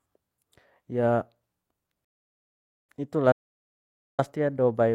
Ya itu lah pasti ado bae